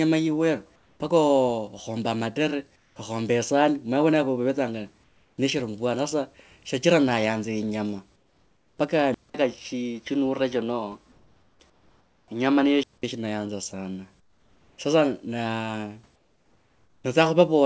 inyama yiwere mpaka okhomba matere, okhomba e sahani omanye vwenovo vwavetsanga neshiri mwana. Shachira ndayanza yinyama mpaka miaka chi, chinure chino yinyama niyo shakhulya sha